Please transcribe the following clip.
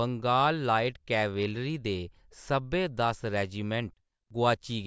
Bengal light cavalry दे सब्भै दस रेजिमेंट गोआची